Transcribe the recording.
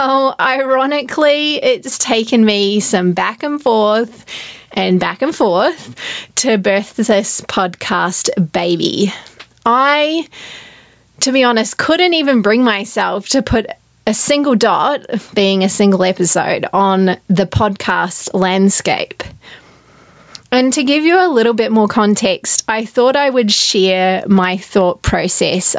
well, ironically, it's taken me some back and forth and back and forth to birth this podcast baby. I, to be honest, couldn't even bring myself to put a single dot, being a single episode, on the podcast landscape. And to give you a little bit more context, I thought I would share my thought process